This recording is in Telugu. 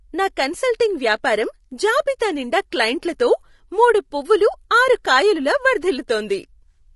నా కన్సల్టింగ్ వ్యాపారం జాబితా నిండా క్లైంట్లతో మూడు పువ్వులు ఆరు కాయలులా వర్ధిల్లుతోంది.